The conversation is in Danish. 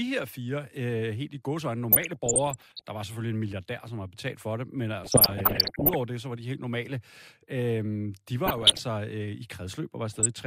her fire, øh, helt i godsøjne normale borgere, der var selvfølgelig en milliardær, som har betalt for det, men altså, øh, udover det, så var de helt normale. Øh, de var jo altså øh, i kredsløb og var stadig i tre